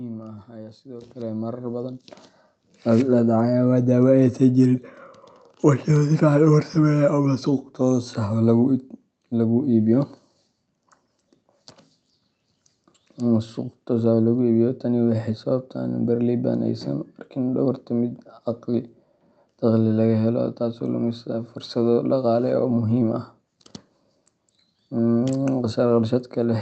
ah, gar